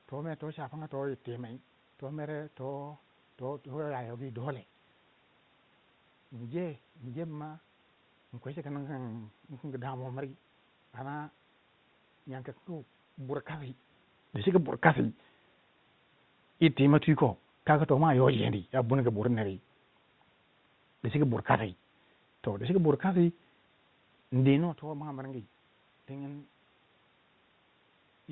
to mer chapanga to yir timai to mere to ya yogi dole inje injebu ma inking damuwa mri amma nyan kinkangu bur kasi, dacike bur kasi yir time twi ko kaga to mwa ywa jendi a miringi bur nerii dacike bur kasi toh dacike bur kasi indino to mwa a miringi dingin